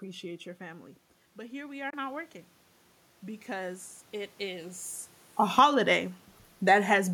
appreciate your family. But here we are not working because it is a holiday that has